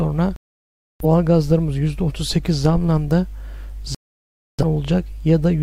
sonra doğalgazlarımız %38 zamlandı. Zamlı olacak ya da